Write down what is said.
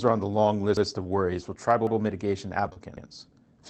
are on the long list of worries for tribal mitigation applicants.